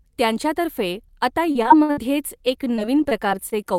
त्यांच्यातर्फे आता यामध्येच एक नवीन प्रकारचे